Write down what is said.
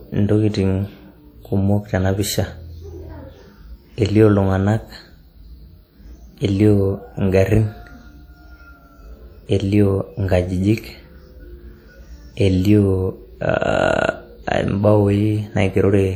intokitin kumok tena pisha elio igarin, elio inkajijik ,elio ibaoi naigerore